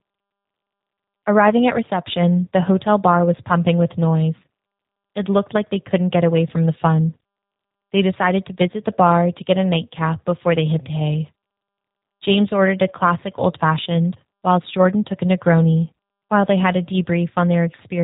Arriving at reception, the hotel bar was pumping with noise. It looked like they couldn't get away from the fun. They decided to visit the bar to get a nightcap before they hit the hay. James ordered a classic old fashioned, whilst Jordan took a Negroni, while they had a debrief on their